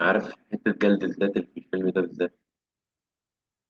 عارف حتة جلد الذات اللي في الفيلم ده بالذات